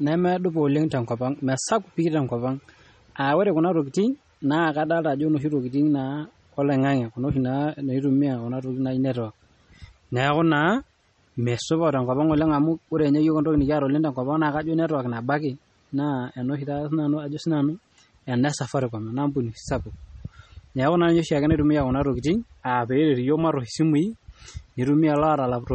nemedupa oleng' tenkopang' mesapuk pii tenkopang'. Aaah ore kuna tokiting naa kadolita ajo inoshi tokiting' naa oloing'ange kuna oshi naa naitumia kuna tokiting' naaji cs[network]cs, neeku naa meesupat oleng' tenkopang' oleng amuu ore ninye iyook enekiata tenkopang naa kajo cs[network]cs nabo ake, naa ena oshi taata ajo naa sinanu ena esafarikom, enaampuni oshi sapuk, neeku naa ninye oshiake naitumia kuna tokini aa peeret iyook maatosh isimui, nitumia laata ilapitopi,